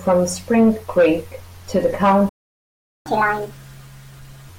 from Spring Creek to the county line.